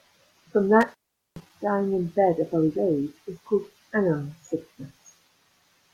From that dying in bed of old age was called "Aun's sickness".